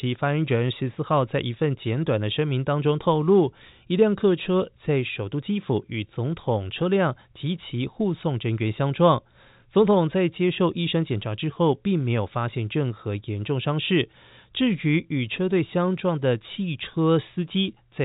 其发言人十四号在一份简短的声明当中透露，一辆客车在首都基辅与总统车辆及其护送人员相撞。总统在接受医生检查之后，并没有发现任何严重伤势。至于与车队相撞的汽车司机，在